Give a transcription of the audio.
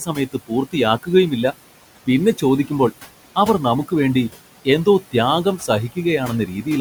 കൃത്യസമയത്ത് പൂര്‍ത്തിയാക്കുകയുമില്ല, പിന്നെ ചോദിക്കുമ്പോള്‍ അവര്‍ നമുക്ക് വേണ്ടി എന്തോ ത്യാഗം സഹിക്കുകയാണെന്ന രീതിയിലാണ്